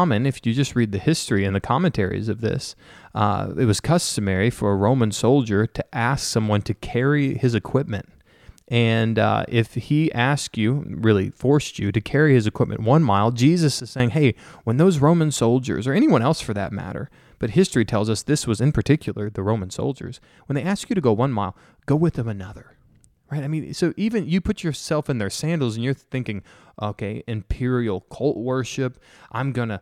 if you just read the history and the commentaries of this, uh, it was customary for a Roman soldier to ask someone to carry his equipment. And uh, if he asked you, really forced you to carry his equipment one mile, Jesus is saying, hey, when those Roman soldiers, or anyone else for that matter, but history tells us this was in particular the Roman soldiers, when they ask you to go one mile, go with them another right? I mean, so even you put yourself in their sandals and you're thinking, okay, imperial cult worship. I'm going to